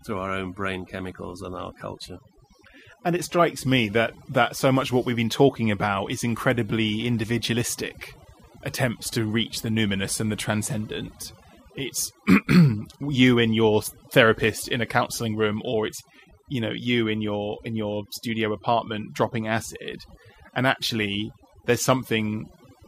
through our own brain chemicals and our culture. And it strikes me that that so much of what we've been talking about is incredibly individualistic attempts to reach the numinous and the transcendent. It's you and your therapist in a counseling room, or it's you know you in your in your studio apartment dropping acid and actually there's something